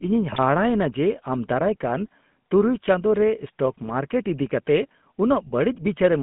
ᱤᱧᱤᱧ ᱦᱟᱦᱟᱲᱟ ᱮᱱᱟ ᱡᱮ ᱟᱢ ᱫᱟᱨᱟᱭ ᱠᱟᱱ ᱖ ᱪᱟᱸᱫᱚ ᱨᱮ ᱥᱴᱚᱠ ᱢᱟᱨᱠᱮᱴ ᱤᱫᱤ ᱠᱟᱛᱮᱜ ᱩᱱᱟᱹᱜ ᱵᱟᱹᱲᱤᱡ ᱵᱤᱪᱟᱹᱨᱮᱢ